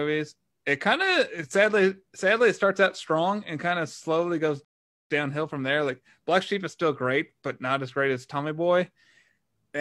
movies it kind of sadly sadly it starts out strong and kind of slowly goes downhill from there like black sheep is still great but not as great as tommy boy